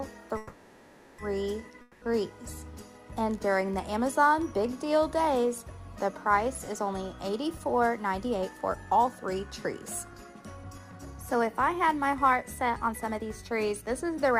three trees. And during the Amazon Big Deal Days, the price is only $84.98 for all three trees. So if I had my heart set on some of these trees, this is the